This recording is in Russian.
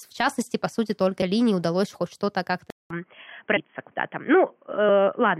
В частности, по сути, только Чичалине удалось хоть что-то как-то там пробиться куда-то. Ну, э, ладно,